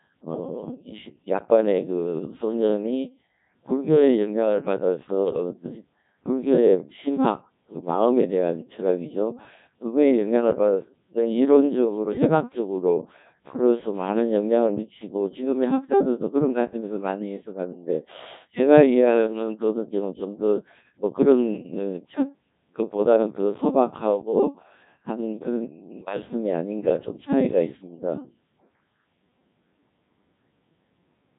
어, 이십 약관의 그 소년이 불교의 영향을 받아서 어떤 시- 불교의 심학 그 마음에 대한 철학이죠. 그거에 영향을 받아서 굉장히 이론적으로 현학적으로 풀어서 많은 영향을 미치고 지금의 학자들도 그런 관점에서 많이 해석하는데 제가 이해하는 도덕경은 좀 더 뭐 그런 어, 첫 것보다는 더 소박하고 한 그런 말씀이 아닌가 좀 차이가 있습니다.